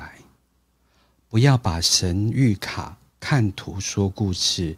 来，不要把神谕卡看图说故事、